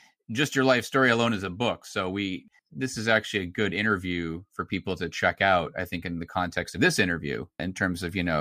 just your life story alone is a book. So we this is actually a good interview for people to check out. I think in the context of this interview, in terms of you know